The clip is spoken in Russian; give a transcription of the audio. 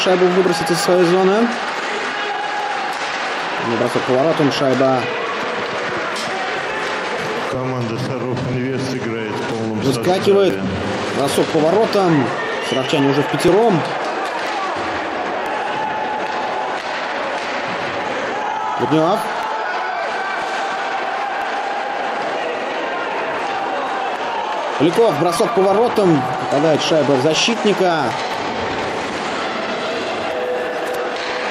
шайбу выбросить из своей зоны. Не бросок поворотом, шайба. Команда Саров Инвест играет в полном Выскакивает. Бросок поворотом. Саровчане уже в пятером. Леднев. Поляков, бросок по воротам, попадает шайба в защитника.